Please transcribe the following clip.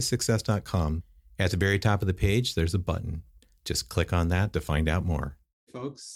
ptpracticesuccess.com. At the very top of the page, there's a button. Just click on that to find out more. Folks,